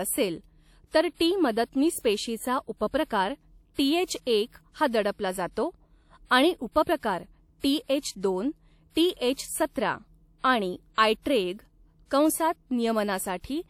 असेल, तर टी मदतनीस पेशीचा उपप्रकार टीएचएक हा दडपला जातो आणि उपप्रकार टीएचदोन, टीएच सतरा आणि आयट्रेग कंसात नियमनासाठी